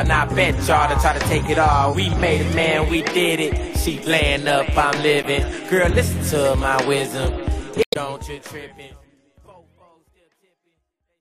not I bet y'all to try to take it all. We made it, man, we did it. She laying up, I'm living. Girl, listen to my wisdom. don't, you're tripping. Fofo still tipping. They